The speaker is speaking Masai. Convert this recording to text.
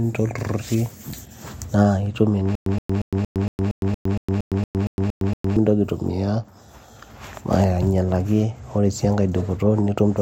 tolturruri naa itum eng'eno mintoki aitumia ainyialaki ore sii enkae dupoto nitum